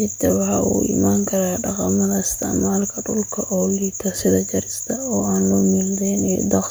ciidda waxa uu ka iman karaa dhaqamada isticmaalka dhulka oo liita, sida jarista aan loo meel dayin iyo